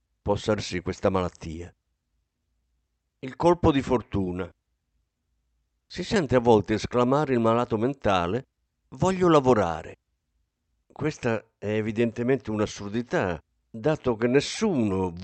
possa rivelarsi questa malattia. Il colpo di fortuna si sente a volte esclamare il malato mentale voglio lavorare. Questa è evidentemente un'assurdità, dato che nessuno